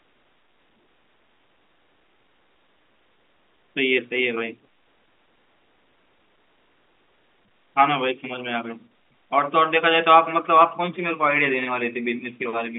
सही है सही है भाई हाँ ना भाई समझ में आ गई और तो और देखा जाए तो आप मतलब आप कौन सी मेरे को आइडिया देने वाले थे बिजनेस के बारे